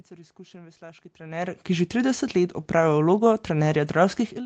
sicer izkušen veslaški trener, ki že trideset let opravlja vlogo trenerja Dravskih